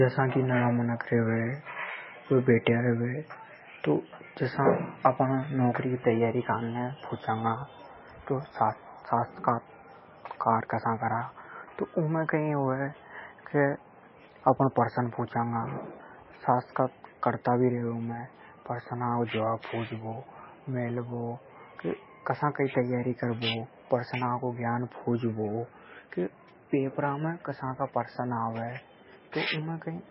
जसा की नरा मनक बेठ्या। अपन उन से कई पूछर्या। जानकारी लैर्या। उसे साक्षात्कार केवे। अपण कई भी परीक्षा की तैयारी कर्या। ऊके बारा में जानकारी लेबो। ऊके बारा में पूछबो कसा सवाल आवे। कसा तैयारी करे। पेपर में कसा सवाल आवे। तो